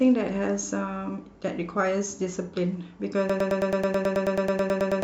that has um that requires discipline because